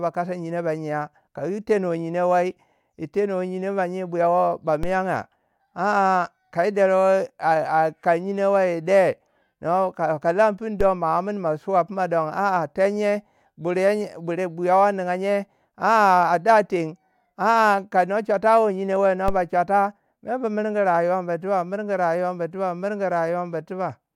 ba kasa nyenou noba nyeya kai yi teno nyenoun wai yi teno nyenou manyiu buya wo ba miyanga. A- a ka yi derewei a- a kan nyino wei. yi de no ka- ka lan pinu don ma amna ma suwa fina don. a- an tengnye buryuwo nye. buri buya wo ninga nye a- a a da teng a- a ka no ka chwatawi nyenou wai no ba chwata. Mer bu mirgi rayuwa bur tiba bu mirgi rayuwa bur tiba bu mirgi rayuwa bur tiba.